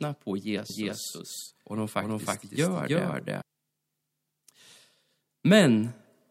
på Jesus och de faktiskt gör det. Men